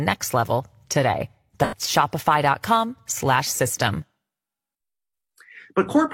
next level today. That's shopify.com slash system. But court